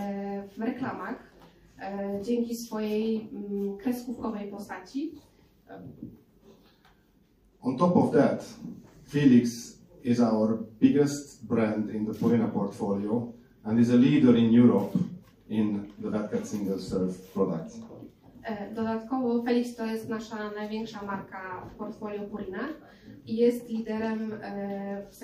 e, w reklamach e, dzięki swojej m, mm, kreskówkowej postaci. On top of that, Felix is our biggest brand in the Purina portfolio and is a leader in Europe in the Red Single Serve products. E, dodatkowo Felix to jest nasza największa marka w portfolio Purina i jest liderem e, w